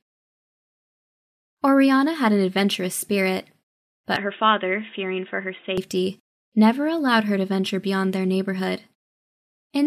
Orianna had an adventurous spirit, but her father, fearing for her safety, never allowed her to venture beyond their neighborhood.